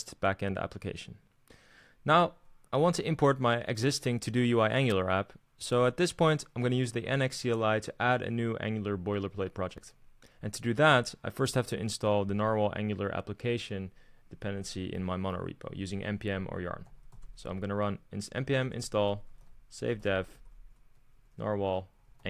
backend application. Now I want to import my existing to-do UI Angular app. So at this point, I'm going to use the NX CLI to add a new Angular boilerplate project. And to do that, I first have to install the Narwhal Angular application dependency in my mono repo using npm or yarn. So I'm going to run ins npm install save dev narwhal